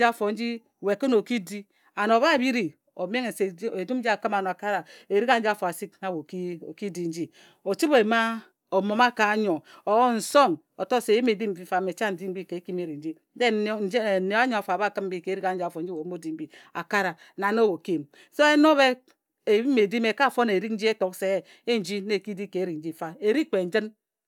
afo nji we kǝn o ki di an o bha bhiri o. Menghe se ejum nji a kǝm ano a kara erik aji afo asik na we o ki di nji o chǝbhe o ima o moma ka nnyo or nson o to se eyim edim mbi mfa mme chang n di mbi ka ekim erik nji then nje nne awa anyo afo a bha kǝn mbi ka erik aji afo nju we o bho di mbi a kara nan na we o ki yim so e nobhe eyim-edim e ka fon erik nji e tok se e nji na e ki di ka erik nji fa. Erik kpe njǝn